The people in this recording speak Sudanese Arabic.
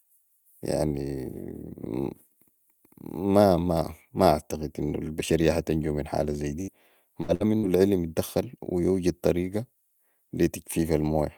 ما اعتقد انو البشرية حتنجو في حالة زي دي مالك انو العمل يدخل ويوجد طريقة لي تجفيف المويه